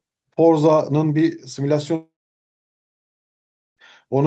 Forza'nın bir simülasyon